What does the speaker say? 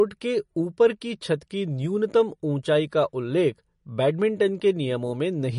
के ऊपर की छत की न्यूनतम ऊँचाई का उल्लेख बैडमिँटन के नियमों में नहीं